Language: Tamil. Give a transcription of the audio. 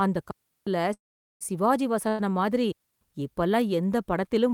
அந்த சிவாஜி வசனம் மாதிரி இப்பல்லாம் எந்த படத்திலும்